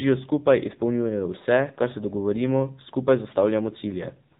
držijo skupaj, izpolnjujejo vse, kar se dogovorimo, skupaj zastavljamo cilje.